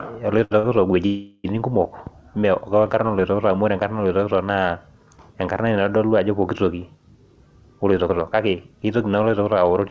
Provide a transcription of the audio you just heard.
oloitokitok iwejitin kumok amu ore enkarana oloitokitok naa kitoki naa olitoktok aaoro